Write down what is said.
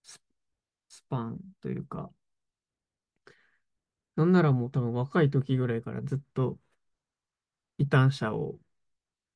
スパンというか。なんならもう多分若い時ぐらいからずっと異端者を